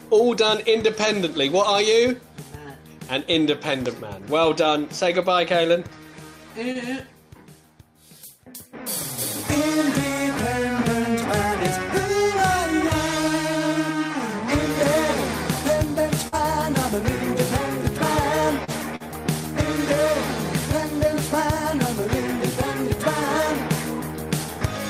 all done independently. What are you? An independent man. Well done. Say goodbye, Kalen.